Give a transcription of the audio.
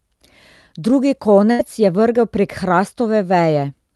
Drugi konec je vrgel prek hrastove veje.